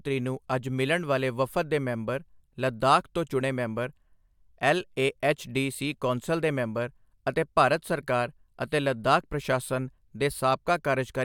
ਮੰਤਰੀ ਨੂੰ ਅੱਜ ਮਿਲਣ ਵਾਲੇ ਵਫਦ ਦੇ ਮੇਂਬਰ, ਲੱਦਾਖ ਤੋਂ ਚੁਣੇ ਮੈਂਬਰ, ਐਲਏਐਚਡੀਸੀ ਕੌਂਸਲ ਦੇ ਮੈਂਬਰ ਅਤੇ ਭਾਰਤ ਸਰਕਾਰ ਅਤੇ ਲੱਦਾਖ ਪ੍ਰਸ਼ਾਸਨ ਦੇ ਸਾਬਕਾ ਕਾਰਜਕਾਰੀ